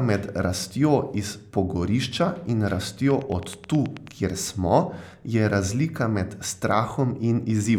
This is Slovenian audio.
med rastjo iz pogorišča in rastjo od tu, kjer smo, je razlika med strahom in izzivom.